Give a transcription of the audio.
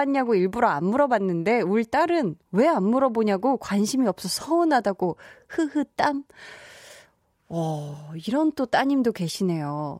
봤냐고 일부러 안 물어봤는데 울 딸은 왜 안 물어보냐고 관심이 없어 서운하다고 흐흐 땀. 어, 이런 또 따님도 계시네요.